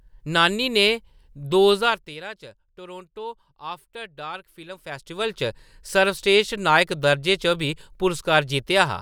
नानी ने दो ज्हार तेरां च Toronto After Dark Film Festival च सर्वश्रेष्ठ नायक दर्जे च बी पुरस्कार जित्तेआ हा।